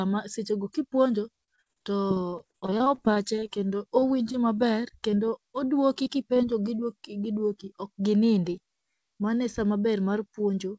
sechego kipuonjo to oyawo pache kendo owinji maber, kendo odwoki kipenjo gidwoko gidwoki okginindi, mano e saa mar puonjo